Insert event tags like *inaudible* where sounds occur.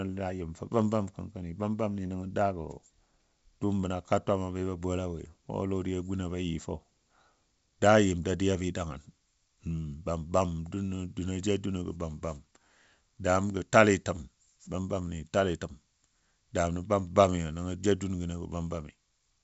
nəl daa yɨm fa bambam kənkɔni bambam nəngɔ daagɔ dʊʊm bənɔ ka twamo ba bola woi, fɔlɔ lɔdiya gun a be yɨɨ fou. Daa yɨm dadiyab dagən, *hesitation* bambam dunɔ, dunɔ ja dunɔ gɔ bam bam dam gə tali təm, bambam ni tali təm. Dam nə bambam nyo nəngɔ ja dunɔgɔ bambam